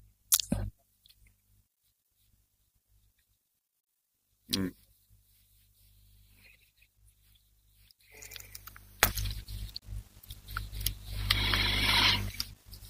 Mm.